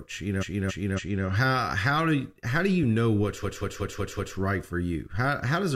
you know, how, how do, how do you know what's right for you? How, how does a